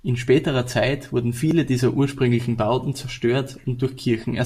In späterer Zeit wurden viele dieser ursprünglichen Bauten zerstört und durch Kirchen